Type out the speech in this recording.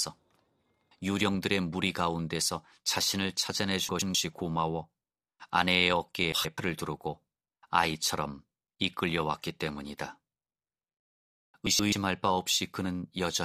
유령들의 무리 가운데서 자신을 찾아내준 것이 고마워 아내의 어깨에 팔을 두르고 아이처럼 이끌려왔기 때문이다. 의심할 바 없이 그는 여전히